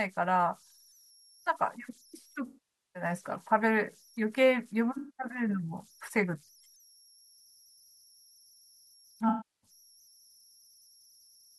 いから、なんか、食ないですか。食べる、余計、余分べるのも防ぐ。い。